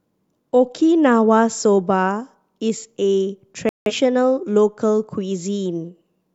Okinawa Soba is a traditional local cuisine